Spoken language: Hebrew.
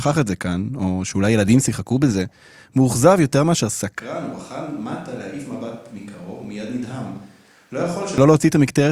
שכח את זה כאן, או שאולי ילדים שיחקו בזה, מאוכזב יותר מאשר סקרן, הוא רחן מטה להעיף מבט מקרוב, ומיד נדהם. לא יכול שלא להוציא את המקטרת